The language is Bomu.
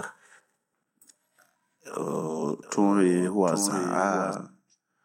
eohh tunyi huazan aa